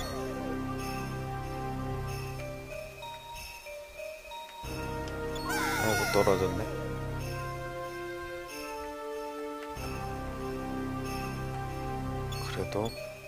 떨어졌네. 그래도